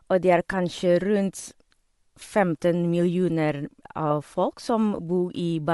Og det er kanskje rundt femten millioner folk som bo i